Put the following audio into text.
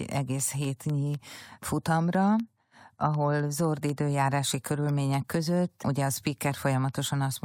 egész hétnyi futamra, ahol zord időjárási körülmények között, ugye a speaker folyamatosan azt